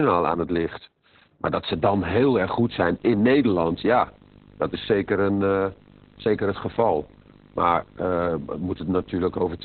aan het licht. Maar dat ze dan heel erg goed zijn in Nederland, ja, dat is zeker, een, eh, zeker het geval. Maar uh, eh, we moeten natuurlijk over